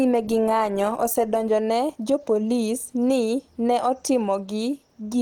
nyime gi ng’anjo osedonjone jopolisi ni ne otimogi gik